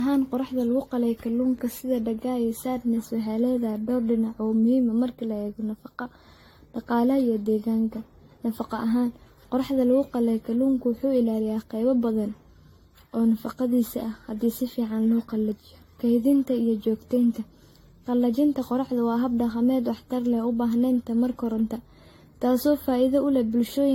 ahaan, qoraxda lagu qalay kalluunka sida Daagaa iyo Sardines waxay leedahay dhowr dhinac oo muhiim ah marka la eego nafaqo, dhaqaalaha, iyo deegaanka: Nafaqo ahaan. Qoraxda lagu qalay kalluunka wuxuu ilaaliyaa qayb badan oo nafaqadiisa ah, haddii si fiican loo qalajiyo. Kaydinta iyo joogteynta .Qalajinta qoraxda waa hab dhaqameed waxtar leh oo aan u baahnayn tamar koronto, taas oo faa’iido u leh bulshooyinka